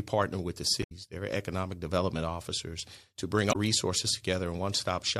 partner with the cities, their economic development officers, to bring resources together in one stop